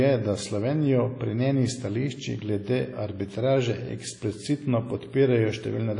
je, da Slovenijo pri njenih stališčih glede arbitraže eksplicitno podpirajo številne